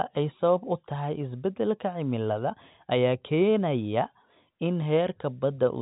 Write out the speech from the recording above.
ay sabab u tahay isbedelka cimilada ayaa keenaya in heerka badda